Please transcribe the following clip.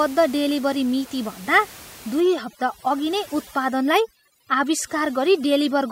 delivery मितिभन्दा दुई हप्ता अघि नै उत्पादनलाई आविष्कार गरी डेलिभर